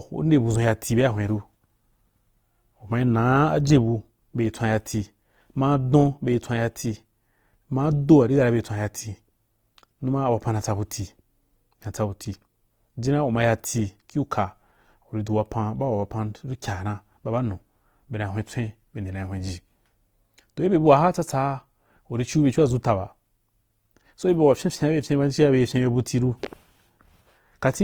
u unde buzun yati beya hwenru, umai naa ajebu be tswan yati, ma adon bei tswan yati ma adoaria bei tswan yati numa awapan na tsabuti, natsa du ba banu bena hwen tswen buaha tsatsaa uri chiu bechua zutaba, so bua fyin yin uri fyin banchia bei fyin be buti ru, kati